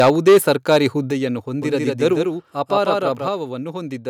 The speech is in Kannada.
ಯಾವುದೇ ಸರ್ಕಾರಿ ಹುದ್ದೆಯನ್ನು ಹೊಂದಿರದಿದ್ದರೂ ಅಪಾರ ಪ್ರಭಾವವನ್ನು ಹೊಂದಿದ್ದರು.